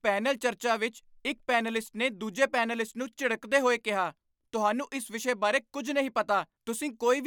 panel ਚਰਚਾ ਵਿਚ ਇੱਕ ਪੈਨਲਿਸਟ ਨੇ ਦੂਜੇ ਪੈਨਲਿਸਟ ਨੂੰ ਝਿੜਕਦੇ ਹੋਏ ਕਿਹਾ, "ਤੁਹਾਨੂੰ ਇਸ ਵਿਸ਼ੇ ਬਾਰੇ ਕੁੱਝ ਨਹੀਂ ਪਤਾ, ਤੁਸੀਂ ਕੋਈ